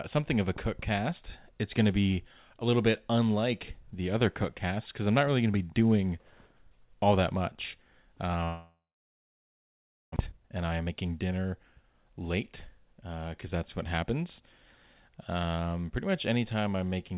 something of a cook cast. It's going to be a little bit unlike the other cook casts because I'm not really going to be doing all that much. Um, late, and I am making dinner late because uh, that's what happens. Um, pretty much anytime I'm making